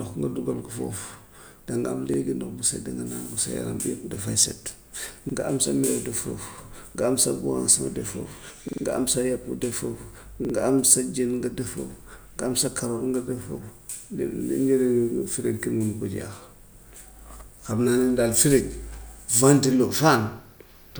nga dugal ko foofu danga am léegi ndox mu sedd nga naan ko sa yaram bi yëpp dafay sedd. Nga am sa meew def foofu, nga am sa boisson def foofu, nga am sa yàpp def foofu, nga am sa jën nga def foofu, nga am sa karoot nga def foofu di liy njëriñu fridge kenn munu ko jeexal. Xam naa ne daal fridge, ventillo, fan